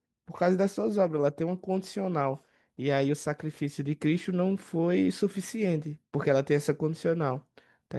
por causa das suas obras, ela tem uma condicional. E aí o sacrifício de Cristo não foi suficiente, porque ela tem essa condicional, tá